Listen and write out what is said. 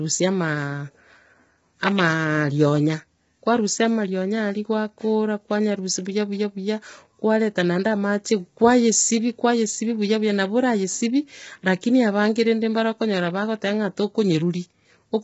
amaa- amaa- rionya. Kwarusia amarionya aria, gwakora, kwanyerusia buya buya buya, kwareta naende amache kwayesibia kwayesibia buya buya, nabo are yesibie lakini abange rende okonyora bagoteba buna tokonyeruria,